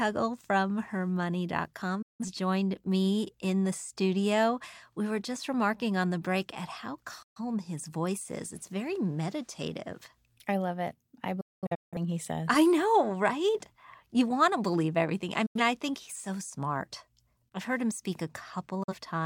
Tuggle from HerMoney.com has joined me in the studio. We were just remarking on the break at how calm his voice is. It's very meditative. I love it. I believe everything he says. I know, right? You want to believe everything. I I think he's so smart. I've heard him speak a couple of